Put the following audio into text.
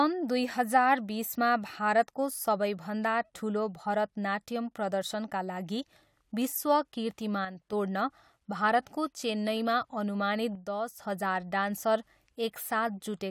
दुई हजार बिसमा भारतको सबैभन्दा ठुलो भरतनाट्यम् प्रदर्शनका लागि विश्व कीर्तिमान तोड्न भारतको चेन्नईमा अनुमानित दस हजार डान्सर एकसाथ जुटेका